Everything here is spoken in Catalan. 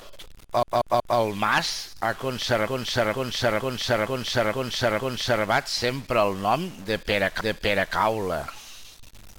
tot, el mas ha conservat sempre el nom de Peracaula.